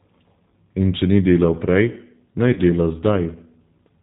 In če ni delal prej, naj dela zdaj.